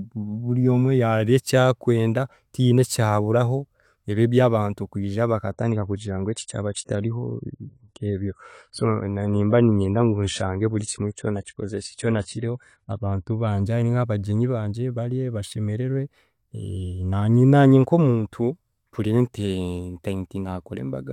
bu- buryomwe yaarya ekyakwenda tihiine ekyaburaho ebi eby'abantu kwija bakatandika kugira ngu eki kyakitariho nk'ebyo so na- nimba niinyenda ngu nshange buri kimwe kyona kikozireki kyona kiriho, abantu bangye ninga abagyenyi bangye barye bashemererwe naanye naanye nk'omuntu mpurire nti nti naakora embaga